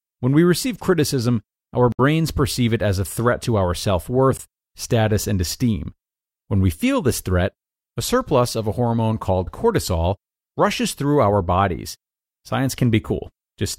When we receive criticism, our brains perceive it as a threat to our self worth, status, and esteem. When we feel this threat, a surplus of a hormone called cortisol rushes through our bodies. Science can be cool. Just